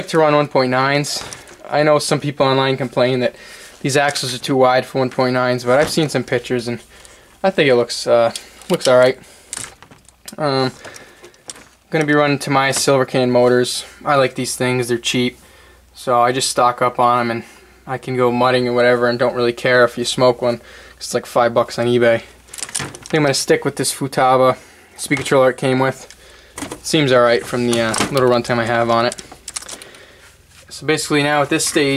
to run 1.9s. I know some people online complain that these axles are too wide for 1.9s, but I've seen some pictures and I think it looks uh, looks all right. Um, I'm gonna be running to my Silvercan motors. I like these things; they're cheap, so I just stock up on them and I can go mudding or whatever and don't really care if you smoke one. It's like five bucks on eBay. I think I'm going to stick with this Futaba speed controller it came with. Seems alright from the uh, little runtime I have on it. So basically now at this stage